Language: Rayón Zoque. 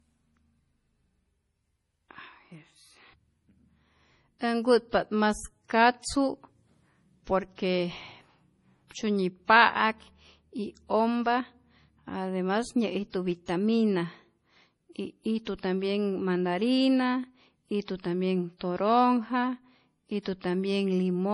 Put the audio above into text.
A äj nku'tpa't mas katzu, por que syunyi pa'ak y ompa, ademas nyä'ijtu vitamina, y ijtu tambien mandarina, ijtu tambien toronja, ijtu tambien limonh,